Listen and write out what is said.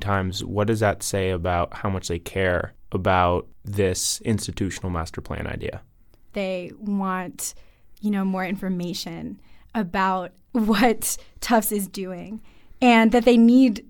times. What does that say about how much they care about this institutional master plan idea? They want, you know, more information about what Tufts is doing and that they need